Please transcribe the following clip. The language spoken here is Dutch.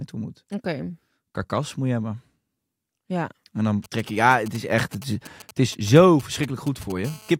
naartoe moet. Oké. Karkas moet je hebben. Ja. En dan trek je, ja, het is echt, het is, het is zo verschrikkelijk goed voor je.